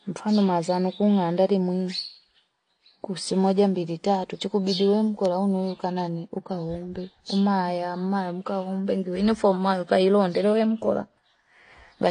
mfano maza kuhandali mwi kusimoja mbili tatu chikubidi we mkola uni kanani ukawombe umayaa ukawombe unifomu mayo kailonde roho yankora